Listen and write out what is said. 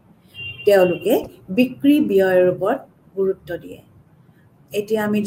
তেওঁলোকে বিক্ৰী ব্যয়ৰ ওপৰত গুৰুত্ব দিয়ে এতিয়া আমি